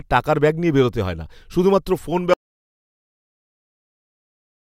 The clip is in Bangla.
আর টাকার ব্যাগ নিয়ে বেরোতে হয় না। শুধুমাত্র ফোন